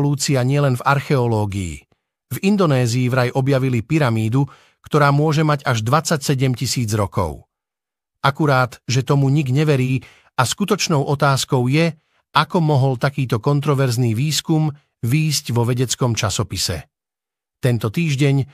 revolúcia nielen v archeológii. V Indonézii vraj objavili pyramídu, ktorá môže mať až 27 tisíc rokov. Akurát, že tomu nik neverí a skutočnou otázkou je, ako mohol takýto kontroverzný výskum výjsť vo vedeckom časopise. Tento týždeň